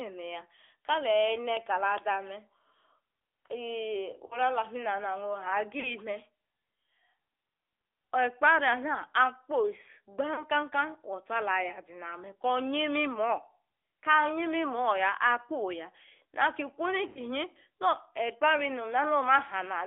meme ya ka leyi ene kali ada me eii oru alimi nanang me ohagi me ekpari ana akposi gbang ka kang otsia ala ya zi nang me koor yi mimoor. Kaa ayi imimooor ya, akpoi ya naki kuu ni kinyi ne ekpari nom na nikum aha na